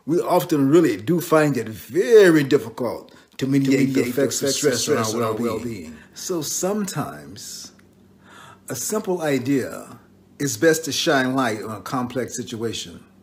we often really do find it very difficult to mediate the effects of stress on our well being. So sometimes a simple idea is best to shine light on a complex situation.